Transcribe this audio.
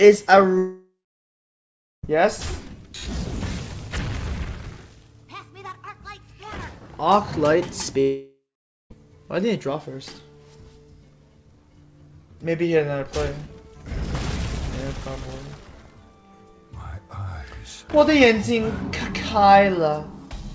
is Arena. Yes? light Spanner. Why didn't I draw first? Maybe he had another play. Yeah, probably. My eyes. 我的眼睛开了.